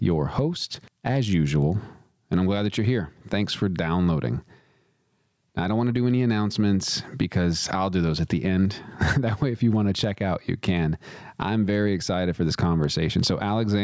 your host, as usual, and I'm glad that you're here. Thanks for downloading. I don't want to do any announcements because I'll do those at the end. that way, if you want to check out, you can. I'm very excited for this conversation. So, Alexander